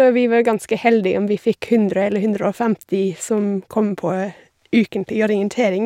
Og vi var ganske heldig om vi fikk hundre eller hundre og femti som kom på ukentlig orientering.